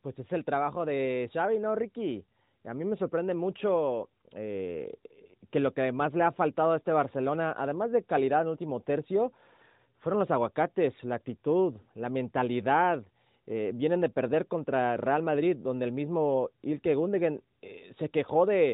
pues es el trabajo de Xavi, ¿no, Ricky? A mí me sorprende mucho eh, que lo que más le ha faltado a este Barcelona, además de calidad en el último tercio, fueron los aguacates, la actitud, la mentalidad. Eh, vienen de perder contra Real Madrid, donde el mismo Ilke Gundegen eh, se quejó de